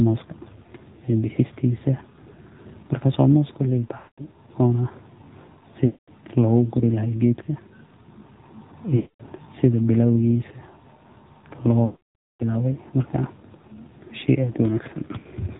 mosska, bixistisa, markas wa moss koley ona sidhi logagurilaxay qeedka , sidha bilawgisa, lobilawey, marka wa shey aad uwanagsan.